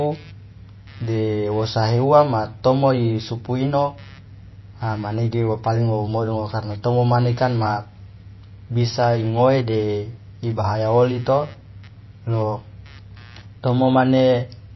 de wo sahe uwa ma tomo isupu ino a manege wo paling wo modongo karna tomo mane kan ma bia ingoe de ibahaya oli to lo tomo mane